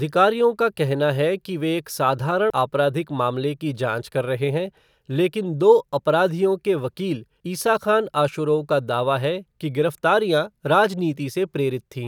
अधिकारियों का कहना है कि वे एक साधारण आपराधिक मामले की जाँच कर रहे हैं, लेकिन दो 'अपराधियों' के वकील इसाख़ान आशुरोव का दावा है कि गिरफ़्तारियाँ राजनीति से प्रेरित थीं।